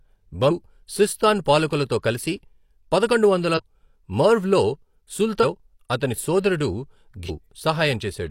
సిస్తాన్ పాలకులతో కలిసి పదకొండు వందల మెర్వ్లో సుల్తాన్ అతని సోదరుడు సహాయం చేశాడు.